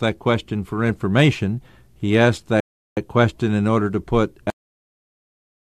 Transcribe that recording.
that question for information. He asked that question in order to put